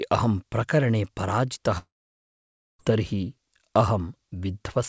अहं प्रकरणे पराजितः तर्हि अहं विध्वस्तः